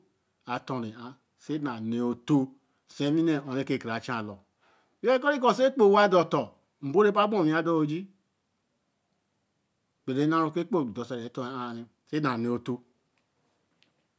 a tor re ār sī nāā nēē o to siewine ho re ka ra cha lor. we-kore ko se kpo owe dor oton mbo re ba ma owi adaā oj̄ij̄ī. m̄me nu nāā o ku kpo du se e-tor ār ne se nāā nēē o-to